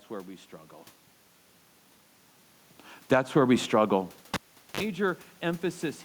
where we struggle. That's where we struggle. major emphasis